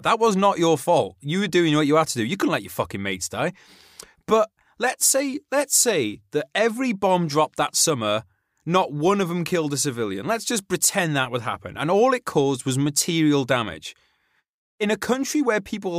That was not your fault. You were doing what you had to do. You couldn't let your fucking mates die. But let's say, let's say that every bomb dropped that summer, not one of them killed a civilian. Let's just pretend that would happen. And all it caused was material damage in a country where people